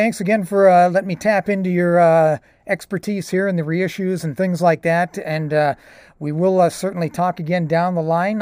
thanks again for uh, letting me tap into your uh, expertise here in the reissues and things like that. And uh, we will uh, certainly talk again down the line.